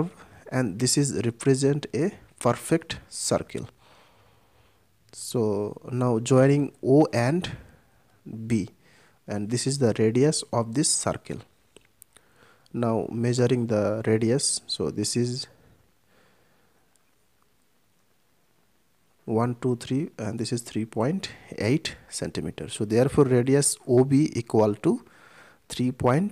and this is represent a perfect circle so now joining o and b and this is the radius of this circle now measuring the radius so this is 1 2 3 and this is 3.8 centimeter so therefore radius OB equal to